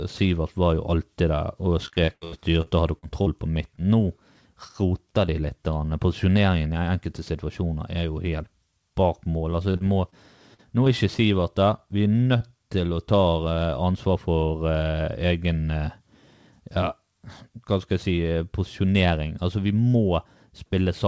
Sivert var jo alltid der og skrek og styrte og hadde kontroll på midten. Nå roter de litt. Posisjoneringen i enkelte situasjoner er jo helt bak mål. Altså, de må Nå er ikke Sivert der. Vi er nødt til å ta eh, ansvar for eh, egen Ja, hva skal jeg si Posisjonering. Altså, vi må spille